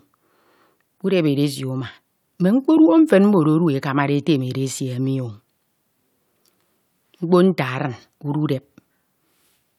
udep edesi uma mme mkpoduoho mfen mmodo ekamade etem edesi emi o, mkpo nte aman ududep,